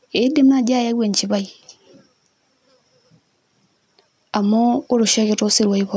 idim naji ayau enchipai. Amu ore oshiake tosiruai